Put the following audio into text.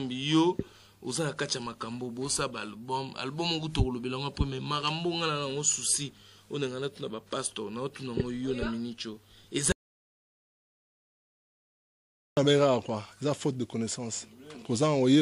yo oza na kati ya makambo bosa baalbum album moko tokolobela yango apre me makambo ngana nango susi oyo nanga natuna bapastor naotunango yo na minicho eza nabengaka quoi. eza faute de connaissance kozanga koyeba